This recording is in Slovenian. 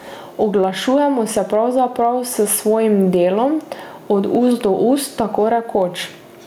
Oglašujemo se pravzaprav s svojim delom, od ust do ust, tako rekoč.